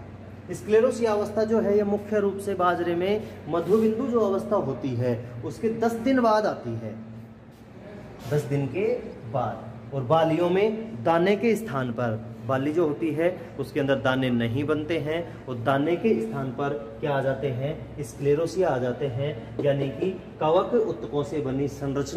स्क्लेरोसिया अवस्था जो है ये मुख्य रूप से बाजरे में मधुबिंदु जो अवस्था होती है उसके दस दिन बाद आती है दस दिन के बाद और बालियों में दाने के स्थान पर बाली जो होती है उसके अंदर दाने नहीं बनते हैं और दाने के स्थान पर क्या आ जाते हैं स्क्लेरोसिया आ जाते हैं यानी कि कवक उत्तकों से बनी संरचना